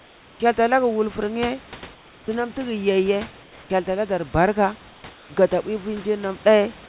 hyel ta lag wulfurnye sunam tig yeh yeh hyel ta ladar barka, gat bui vi nim ji nam ɗaye